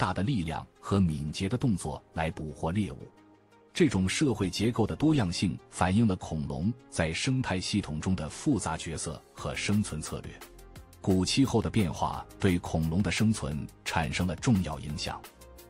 大的力量和敏捷的动作来捕获猎物。这种社会结构的多样性反映了恐龙在生态系统中的复杂角色和生存策略。古气候的变化对恐龙的生存产生了重要影响。